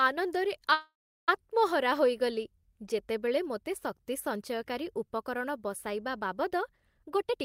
ଆନନ୍ଦରେ ଆତ୍ମହରା ହୋଇଗଲି, ଯେତେବେଳେ ମୋତେ ଶକ୍ତିସଞ୍ଚୟକାରୀ ଉପକରଣ ବସାଇବା ବାବଦ ଗୋଟେ